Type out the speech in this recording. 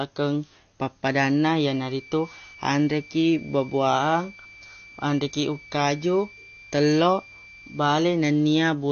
pappadanna iyanaritu anrekiq bua-buahang anrekkiq ukkaju tello bale nennia buwe